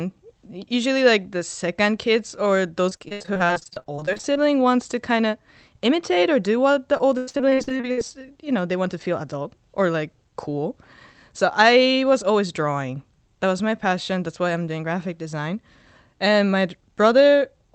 Usually, like the second kids or those kids who has the older sibling wants to kind of imitate or do what the older siblings do because you know they want to feel adult or like cool. So I was always drawing. That was my passion. That's why I'm doing graphic design. And my brother